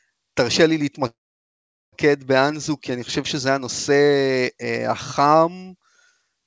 תרשה לי להתמקד באנזו, כי אני חושב שזה הנושא אה, החם,